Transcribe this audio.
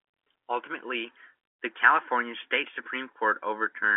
Ultimately, the California State Supreme Court overturned